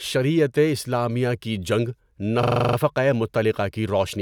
شریعت اسلامیہ کی جنگ نفقۂ مطلقہ کی روشنی